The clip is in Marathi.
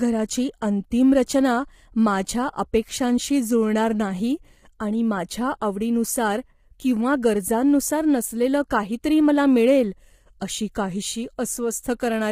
अंतिम रचना माझ्या अपेक्षांशी जुळणार नाही आणि माझ्या आवडीनुसार किंवा गरजांनुसार नसलेलं काहीतरी मला मिळेल, अशी काहीशी अस्वस्थ करणारी